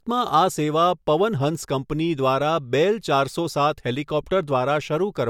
આ સેવા પવનહંસ કંપની દ્વારા બેલ ચારસો સાત હેલિકોપ્ટર દ્વારા શરૂ